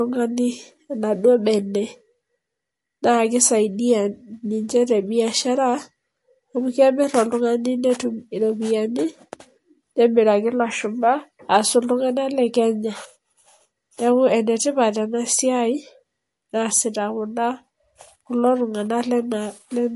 oltungani enaduoo bene. naa kisaidia ninche te biashara. amu kemir oltungani netum, iropiyiani, nemiraki ilashumba, ashu iltunganak le kenya. neeku ene tipat ena siai naa sita kulo tunganak Lene